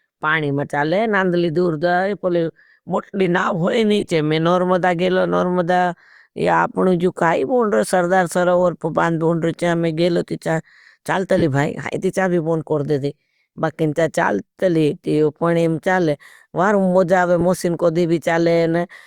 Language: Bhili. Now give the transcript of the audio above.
पाणी में चाले, नांदली दूर जाए, मुटली नाव होई नीचे, मैं नौरमदा गेलो, नौरमदा आपने जो काई बोंड रहे हैं। सरदार सरवर्प बांड बोंड रहे हैं, मैं गेलो, तीछा चाल तली भाई, हाई तीछा भी बोंड कर देदे। बाकिन चाल तली थी, पाणी में चाले, वार मोजा आवे, मोसिन कोड़ी भी चाले,